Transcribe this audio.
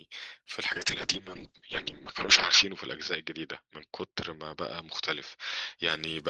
في الحاجات القديمة يعني ما كانوش عارفينه في الأجزاء الجديدة من كتر ما بقى مختلف يعني